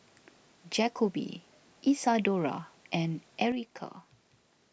Jacoby Isadora and Erykah